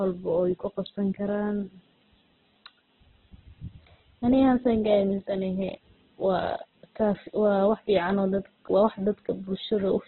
walbo ooy ku qabsanikaran, aniga ahan side ka aminsanaha wa wax fican oo dadka wa wax dadka bulshada u